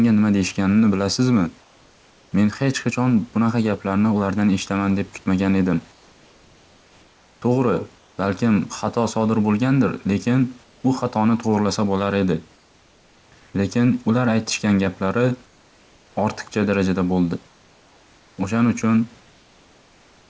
menga nima deyishganini bilasizmi? Men hech qachon bunaqa gaplarni ulardan eshitaman deb kutmagan edim. To'g'ri, balkim xato sodir bo'lgandir, lekin u xatoni to'g'irlasa bo'lar edi. Lekin ular aytishgan gaplari ortiqcha darajada bo'ldi. O'shan uchun